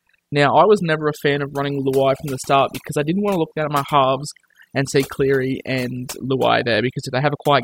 Now, I was never a fan of running Luai from the start because I didn't want to look down at my halves and see Cleary and Luai there because if they have a quiet